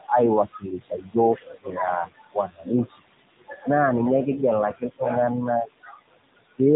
ai wakilisha iyiook, aa wanaichi naa ninye kigelaki iltung'anak pee